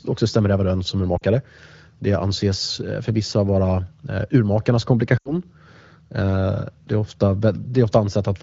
också stämmer överens som urmakare. Det anses eh, för vissa vara uh, urmakarnas komplikation. Uh, det, är ofta, det är ofta ansett att